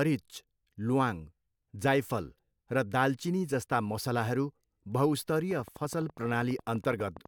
मरिच, ल्वाङ, जाइफल र दालचिनी जस्ता मसलाहरू बहुस्तरीय फसल प्रणालीअन्तर्गत